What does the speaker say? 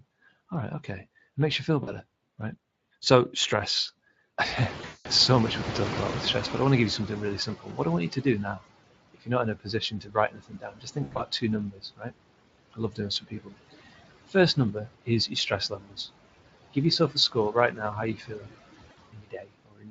All right, okay. It makes you feel better, right? So, stress. There's so much we could talk about with stress, but I want to give you something really simple. What I want you to do now if you're not in a position to write anything down, just think about two numbers, right? I love doing this for people. First number is your stress levels. Give yourself a score right now, how you feeling in your day or in